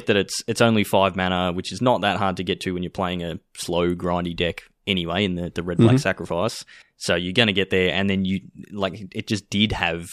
that it's it's only five mana, which is not that hard to get to when you're playing a slow grindy deck anyway in the, the red mm-hmm. black mm-hmm. sacrifice. So you're going to get there, and then you like it just did have